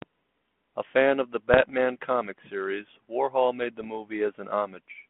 A fan of the Batman comic series, Warhol made the movie as a homage.